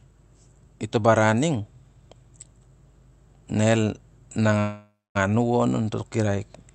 Ito baran nang, na el nangan u on, onto kirai